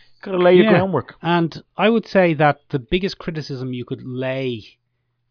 Gotta lay your yeah. groundwork. And I would say that the biggest criticism you could lay